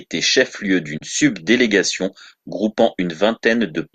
était chef-lieu d'une sub-délégation, groupant une vingtaine de